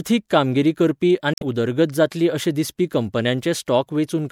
अर्थीक कामगिरी करपी उदरगत जातली अशे दिसपी कंपन्यांचे स्टॉक वेंचून